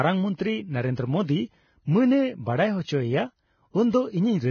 ᱢᱟᱨᱟᱝ ᱢᱚᱱᱛᱨᱤ ᱱᱚᱨᱮᱱᱫᱨᱚ ᱢᱳᱫᱤ ᱢᱟᱹᱱᱮ ᱵᱟᱲᱟᱭ ᱦᱚᱪᱚᱭᱮᱭᱟ ᱩᱱᱫᱚ ᱤᱧᱤᱧ